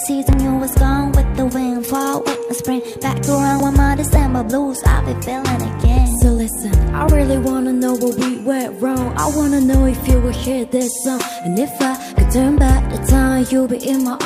season you was gone spring Back around with my December blues i will be feeling again So listen, I really wanna know what we went wrong I wanna know if you would hear this song And if I could turn back the time You'll be in my